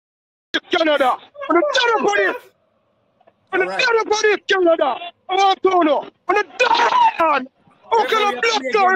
Canada. And terrible is. And terrible is Canada. Oh, no, no. And terrible. How can a black card?